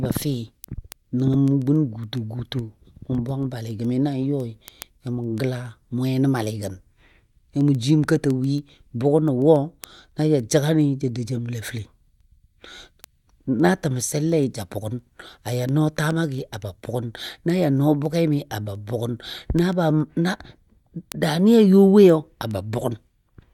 bə fɨ nəngɔ mʊ gun guto guto mʊ bwang bali gəmi nan yɔi, yɔmɔ gəla mwe nə malɨgən yɔmɔ jim katə wi bʊgənɔ wɔ na jəgani ja dou ja məlam fəlen. Na təmə sellei ja bʊgən a yɔ nɔɔ tamagəi a ba bʊgən, na yɔ no bugemi a ba bʊgan, na na daani a yo woi a ba bʊgan.